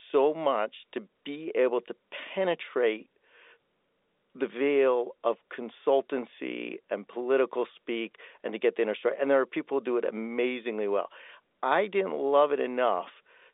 so much to be able to penetrate the veil of consultancy and political speak and to get the inner story. And there are people who do it amazingly well. I didn't love it enough